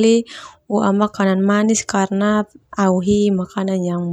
makanan manis karna au hi makanan yang